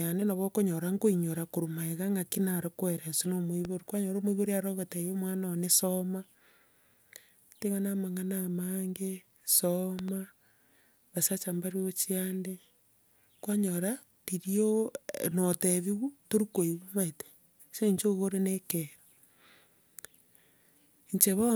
yane nabo okonyora nkoinyora korwa magega naki nare koereswa na omoibori. Kwanyora omoibori are kogotebia ommwana one soma, tigana na amang'ana amange, soma, basacha mbarigochia ande, kwanyora, riria o na otebiwe, toria koigwa omanyete, ase eng'encho nigo ore na ekera. Inche